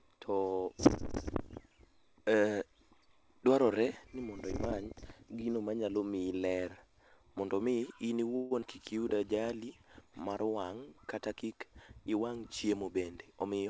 to dwaroere ni mondo imany gino manyalo mii ler mondo mii in iwuon kik iyud ajali mar wang' kata kik iwang' chiemo bende. Omio,